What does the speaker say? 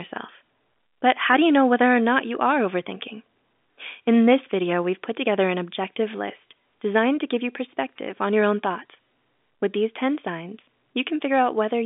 yourself. But how do you know whether or not you are overthinking? In this video, we've put together an objective list designed to give you perspective on your own thoughts. With these 10 signs, you can figure out whether